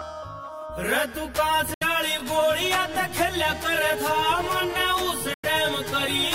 रतुका सियाली गोलियां ते खेला कर था मन उस टाइम करी